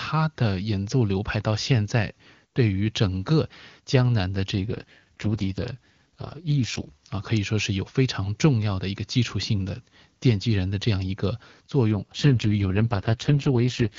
他的演奏流派到现在对于整个江南的这个竹笛的呃艺术啊，可以说是有非常重要的一个基础性的。奠基人的这样一个作用，甚至于有人把他称之为是